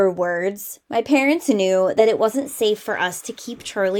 words, my parents knew that it wasn't safe for us to keep Charlie